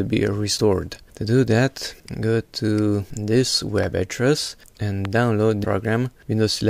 be restored. To do that, go to this web address and download program, Windows